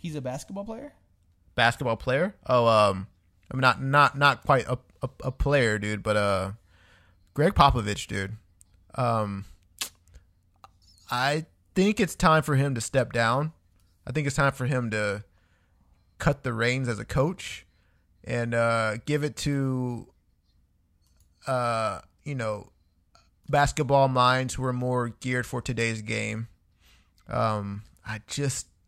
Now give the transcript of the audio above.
He's a basketball player. Basketball player? Oh, um, I'm not not not quite a, a, a player, dude, but uh, Gregg Popovich, dude. Um, I think it's time for him to step down. I think it's time for him to cut the reins as a coach and uh, give it to uh, you know basketball minds who are more geared for today's game. Um, I just